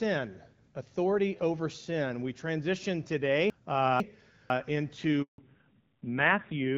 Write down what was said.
sin. Authority over sin. We transition today uh, into Matthew